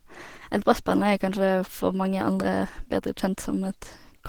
Et brassband er kanskje for mange andre bedre kjent som et